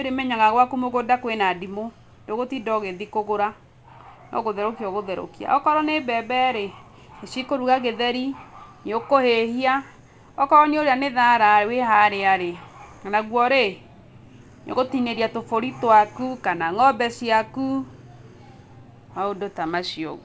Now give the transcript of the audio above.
nĩũrĩmenyaga gwaku mũgũnda kwĩna ndimũ, ndũgũtinda ũgĩthiĩ kũgũra, no gũtherũkia ũgũtherũkia. Okorwo nĩ mbembe-rĩ, nĩcikũruga gĩtheri, nĩũkũhĩhia, okorwo ũrĩa nĩ thaara wĩ harĩa-rĩ onaguo-rĩ, nĩũgũtinĩria tũbũri twaku, kana ng'ombe ciaku, maũndũ ta macio